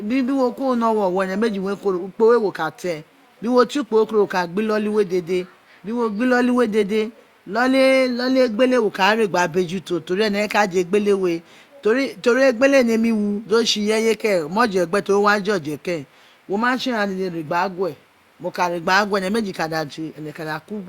mo te kuoro ni owuro ene meji e kuro ukpo we wo ka te bin wo te ukpo we kuro wo ka gba iloli we dede bin wo gba ololi we dede iloli we dede iloli iloli egbele wo ka re gna ra beju to teri ere wun e ka je egbale we teri teri egbele ee nemi wu do tsi tsi ireye ekeen mo je gbe teri o wa je oje keren woma tse igha dede wo ka te ra gue mo ka re ra ghe ene meji kada tse ene ku lin